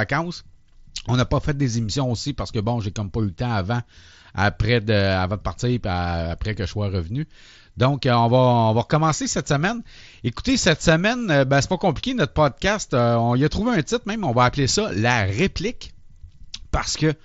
vacances. On n'a pas fait des émissions aussi parce que bon, j'ai comme pas eu le temps avant, après de, avant de partir, après que je sois revenu. Donc, on va, on va recommencer cette semaine. Écoutez, cette semaine, ben, c'est pas compliqué, notre podcast. on y a trouvé un titre même, on va appeler ça La réplique. Parce que